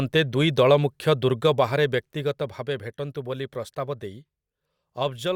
ନିମନ୍ତେ ଦୁଇ ଦଳମୁଖ୍ୟ ଦୁର୍ଗ ବାହାରେ ବ୍ୟକ୍ତିଗତ ଭାବେ ଭେଟନ୍ତୁ ବୋଲି ପ୍ରସ୍ତାବ ଦେଇ, ଅଫ୍‌ଜଲ୍